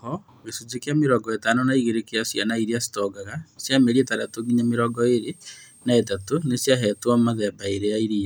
Ooho gĩcunjĩ kĩa mĩrongo ĩtano na igĩrĩ kĩa ciana iria citongaga cia mĩeri ĩtandatũ nginya mĩrongo ĩĩrĩ na ĩtatũ nĩciahetwo engwe mĩthemba ĩĩrĩ ya iria